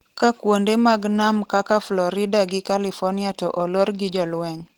ka kuonde mag nam kaka Florida gi california to olor gi jolweny